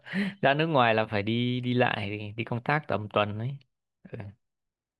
ra nước ngoài là phải đi đi lại đi công tác tầm tuần ấy ừ.